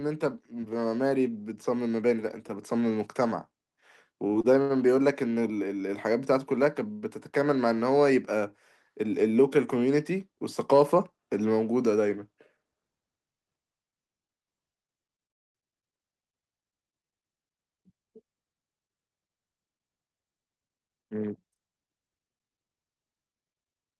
ان انت معماري بتصمم مباني لا انت بتصمم مجتمع ودايما بيقول لك ان ال- ال- الحاجات بتاعته كلها كانت بتتكامل مع ان هو يبقى اللوكال كوميونتي والثقافة اللي موجودة دايما مم.